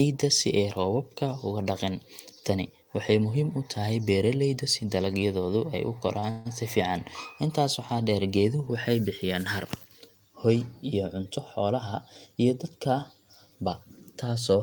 ciidda si ay roobabka ugu dhaqin. Tani waxay muhiim u tahay beeraleyda si dalagyadoodu ay u koraan si fiican. Intaas waxaa dheer, geeduhu waxay bixiyaan hadh, hoy iyo cunto xoolaha iyo dadka ba, taasoo